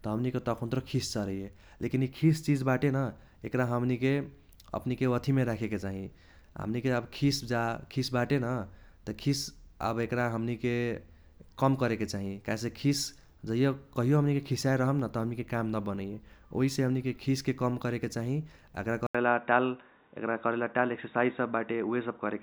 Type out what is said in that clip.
त हमनीके तखून्त्रो खीस चर्हैये । लेकिन इ खीस चिज बाटे न एक्रा हमनीके अपनीके वथीमे राखेके चाही हमनीके आब खीस खीस बाटे न त खीस आब एक्रा हमनीके कम करेके चाही काहेसे खीस जहियो कहियो हमनीके खिसियाएल रहम न त हमनीके काम न बनैये। ओहिसे हमनीके खीसके कम करेके चाही आ एक्रा करेला टाल एक्रा करेला टाल एक्सर्साइज़ सब बाटे उइहेसब करेके